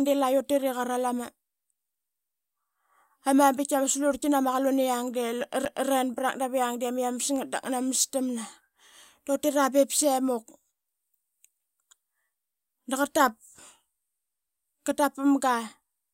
de laiutit de qaral ama, ama bigtki ama slurltki nama qalun i yang i ren prangat dap yang de ama yamas ngat da ngna ma mastamna. Utira be semuk da qatap, qatap pamga